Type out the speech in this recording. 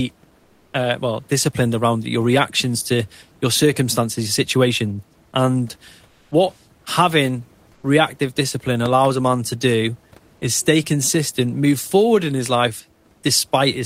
uh, well, disciplined around your reactions to your circumstances, your situation, and what having reactive discipline allows a man to do is stay consistent, move forward in his life despite his